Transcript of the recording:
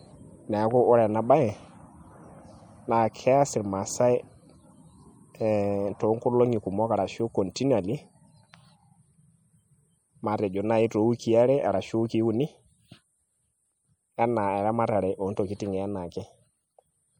neeku ore ena bae kees irmaasae ,continuallyvmatejo naaji tewiki ashu too wikii uni, anaa eramatare oontokitin anaake.